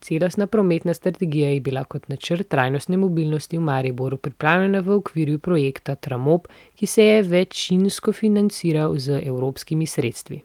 Celostna prometna strategija je bila kot načrt trajnostne mobilnosti v Mariboru pripravljena v okviru projekta Tramob, ki se je večinsko financiral z evropskimi sredstvi.